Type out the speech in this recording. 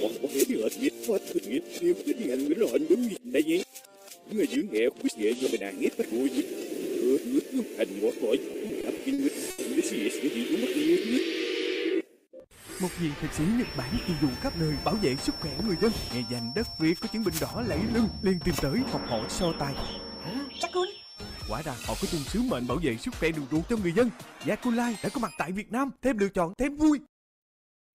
hoặc có thể được biết phát thực hiện nếu cái điện người lọt đúng gì đây nhé người giữ nghèo cứ sửa dọp nàng hết bắt buồn người nước nước thành ngõ cõi ngã kinh Một vị thực sĩ Nhật Bản chuyên dùng khắp nơi bảo vệ sức khỏe người dân. Nghe danh đất Việt có chứng bệnh đỏ lẫy lưng, liền tìm tới học hỏi so tài. Chắc luôn. Quả ra họ có chung sứ mệnh bảo vệ sức khỏe đường ruột cho người dân. Yakulai đã có mặt tại Việt Nam, thêm lựa chọn, thêm vui.